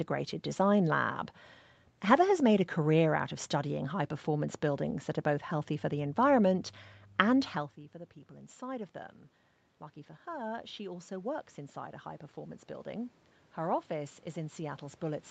Integrated Design Lab. Heather has made a career out of studying high performance buildings that are both healthy for the environment and healthy for the people inside of them. Lucky for her, she also works inside a high performance building. Her office is in Seattle's Bullitt